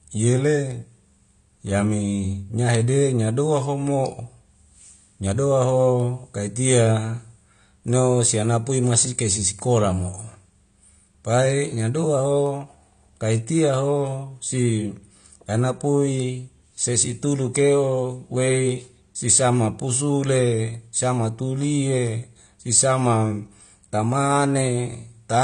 Yele yami nyahede nyadoa homo nyadoa ho kaitia no sianapui masike sisikola mo pae nyadoa o kaitia ho si yanapui seisi'utulu keo wei si sama pusu le sama tulie e sisama tamane